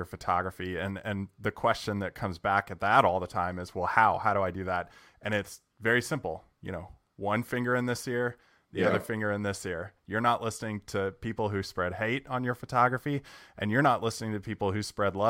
photography and and the question that comes back at that all the time is well how how do i do that and it's very simple you know one finger in this ear the yeah. other finger in this ear you're not listening to people who spread hate on your photography and you're not listening to people who spread love